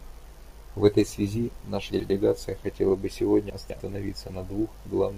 В этой связи наша делегация хотела бы сегодня остановиться на двух главных